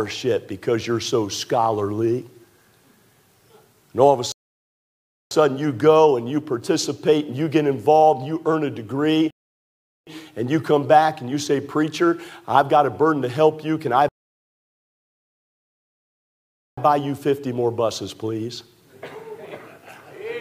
because you're so scholarly. And all of a sudden, you go and you participate and you get involved, and you earn a degree, and you come back and you say, Preacher, I've got a burden to help you. Can I buy you 50 more buses, please?